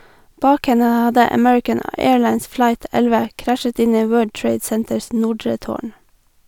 Bak henne hadde American Airlines Flight 11 krasjet inn i World Trade Centers nordre tårn.